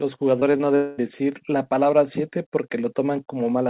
Los jugadores no decir la palabra siete porque lo toman como mala